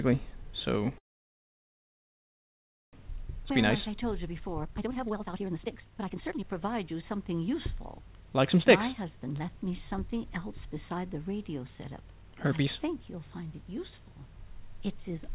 So, it's well, be nice. Like I told you before, I don't have wealth out here in the sticks, but I can certainly provide you something useful. Like some sticks. My husband left me something else beside the radio setup. Herpes. I think you'll find it useful. It's his